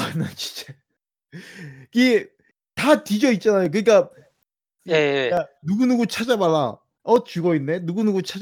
아, 나 진짜 이게 다 뒤져 있잖아요. 그러니까 예, 예. 야, 누구누구 찾아봐라. 어 죽어 있네. 누구누구